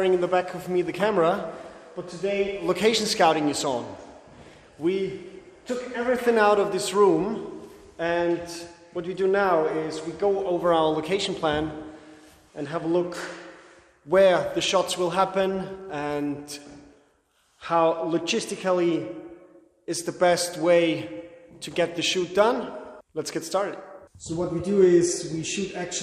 in the back of me the camera, but today location scouting is on. We took everything out of this room and what we do now is we go over our location plan and have a look where the shots will happen and how logistically is the best way to get the shoot done. Let's get started. So what we do is we shoot actually